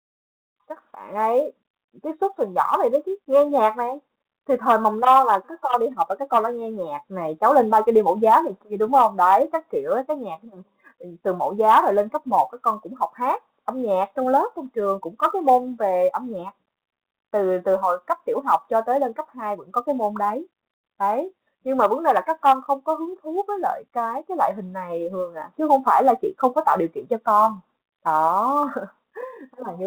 các bạn ấy tiếp xúc từ nhỏ vậy đó chứ nghe nhạc này thì thời mầm non là các con đi học và các con đã nghe nhạc này cháu lên ba cho đi mẫu giáo này kia đúng không đấy các kiểu ấy, cái nhạc từ mẫu giáo rồi lên cấp một các con cũng học hát âm nhạc trong lớp trong trường cũng có cái môn về âm nhạc từ từ hồi cấp tiểu học cho tới lên cấp 2 vẫn có cái môn đấy đấy nhưng mà vấn đề là các con không có hứng thú với lại cái cái loại hình này Hường à chứ không phải là chị không có tạo điều kiện cho con đó là như